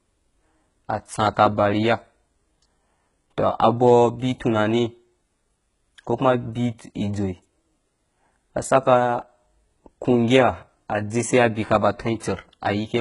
atsã kũ aba ni iya tɔ abɔɔ bi tunani ko kuma abi itsei a saka a kngge ha a dzisuwe abi kaba tɔ itser ayike